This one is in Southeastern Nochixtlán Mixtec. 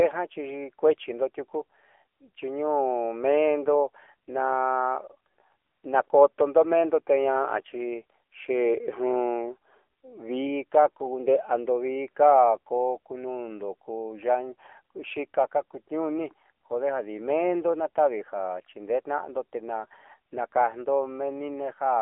jiaa xi kueechiindo tiuku xi tniuu mendo nakotoondo meendo te ñaaxi viika kunde'eando viika ko ku nu'undo ku xiikaka kuutniuuni kodejadi meendo naata'avi ja xiindetnaándo te na kajndo meniine ja